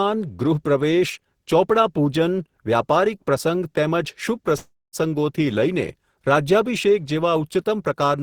ગૃહ પ્રવેશ, ચોપડાપૂજન, વ્યાપારિક પ્રસંગ તેમજ શૂભ પ્રસંગોથી લઈને, રાજ્યાભિષેક જેવા ઉચ્ચત્તમ પ્રકારના